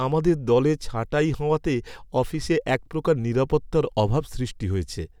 আমাদের দলে ছাঁটাই হওয়াতে অফিসে এক প্রকার নিরাপত্তার অভাব সৃষ্টি হয়েছে।